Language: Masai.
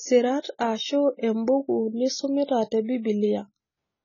sirat ashu embuku nisumita te Biblia